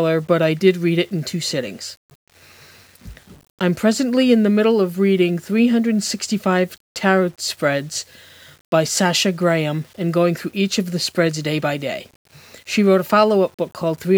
but I did read it in two sittings. I'm presently in the middle of reading 365 Tarot Spreads by Sasha Graham and going through each of the spreads day by day. She wrote a follow up book called